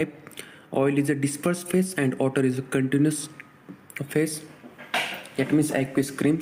type oil is a dispersed phase and water is a continuous phase that means aqueous creams